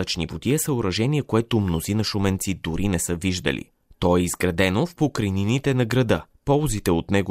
води е съоръжение, което мнозина шуменци дори не са виждали. То е изградено в покринините на града – Ползите от него